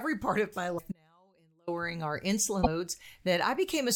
every part of my life lowering our insulin loads that I became a